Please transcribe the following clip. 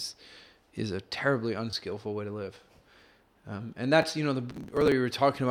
is a terribly unskillful way to live. Um, and that's you know the earlier you were talking